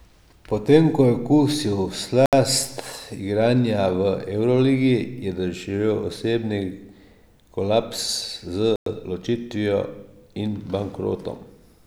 Potem ko je okusil slast igranja v evroligi, je doživel osebni kolaps z ločitvijo in bankrotom.